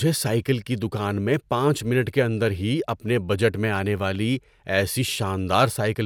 cycle کی دکان میں پانچ منٹ کے اندر ہی اپنے بجٹ میں آنے والی ایسی شاندار سائیکل